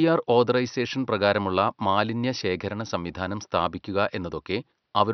R authorisation പ്രകാരമുള്ള മാലിന്യ ശേഖരണ സംവിധാനം സ്ഥാപിക്കുക എന്നതൊക്കെ